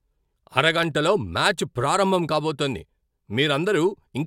అరగంటలో మ్యాచ్ ప్రారంభం కాబోతోంది. మీరందరూ